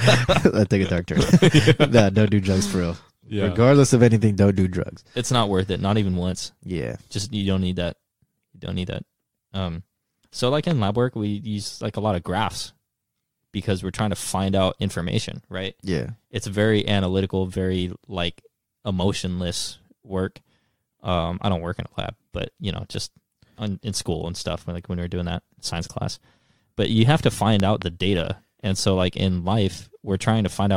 take a dark turn. yeah. No, don't do drugs for real. Yeah. Regardless of anything, don't do drugs. It's not worth it. Not even once. Yeah. Just you don't need that. You don't need that. Um, so like in lab work, we use like a lot of graphs because we're trying to find out information, right? Yeah. It's very analytical, very like emotionless work. Um, I don't work in a lab, but you know, just on, in school and stuff when like when we were doing that science class but you have to find out the data and so like in life we're trying to find